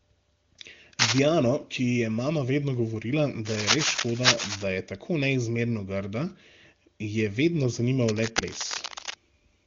Diano, ki ji je mama vedno govorila, da je res škoda, da je tako neizmerno grda, je vedno zanimal le ples.